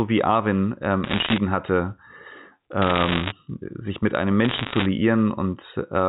wie Arvin ähm, entschieden hatte, ähm, sich mit einem Menschen zu liieren und